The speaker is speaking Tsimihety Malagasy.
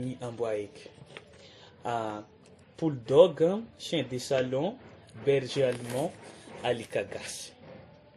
amboa haiko: bulldog, chien de salon, berger allemand, alika gasy.